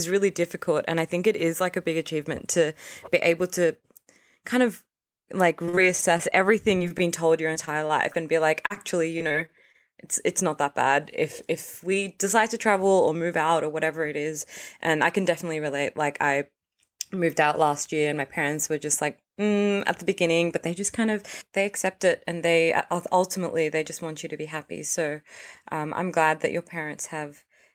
really difficult and I think it is like a big achievement to be able to kind of like reassess everything you've been told your entire life and be like actually you know it's it's not that bad if if we decide to travel or move out or whatever it is and I can definitely relate like I moved out last year and my parents were just like mm, at the beginning but they just kind of they accept it and they ultimately they just want you to be happy so um, i'm glad that your parents have